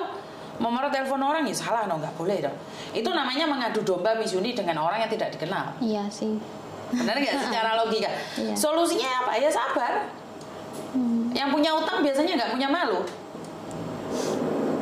memerot telepon orang ya salah no nggak boleh dong itu namanya mengadu domba Miss Yuni dengan orang yang tidak dikenal iya sih benar nggak secara logika iya. solusinya apa ya sabar hmm. yang punya utang biasanya nggak punya malu